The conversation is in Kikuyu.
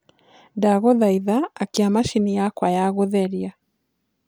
ndagũthaĩtha akĩa machĩnĩ yakwa ya gutherĩa